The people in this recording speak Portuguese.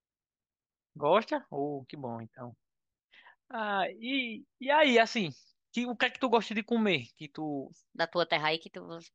Gosta? Oh, que bom, então. Ah, e, e aí, assim, que, o que é que tu gosta de comer? Que tu, da tua terra aí, que tu,